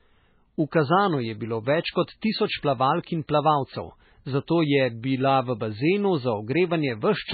V Kazanu je bilo več kot tisoč plavalk in plavalcev, zato je bila v bazenu za ogrevanje ves